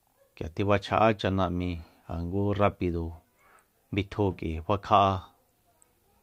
k'ia tjifacha'á chanam'i ngu rapido bitju k'ui fa kja'a